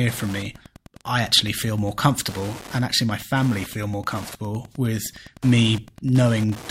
hear from me. I actually feel more comfortable, and actually, my family feel more comfortable with me knowing